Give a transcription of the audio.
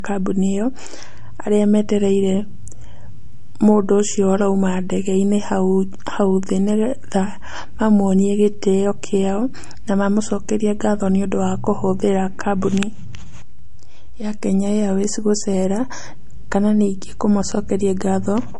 kambuni ĩyo, arĩa metereire mũndũ ũcio ũrauma ndege-inĩ hau, hau thĩ nĩgetha mamuonie gĩtĩyo kĩao na mamũcokerie ngatho nĩũndũ wa kũhũthĩra kambuni ya Kenya Airways gũcera, kana ningĩ kũmũcokeria ngatho